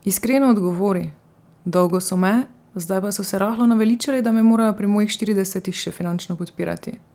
Iskreno odgovori: "Dolgo so me, zdaj pa so se rahlo naveličali, da me morajo pri mojih štiridesetih še finančno podpirati.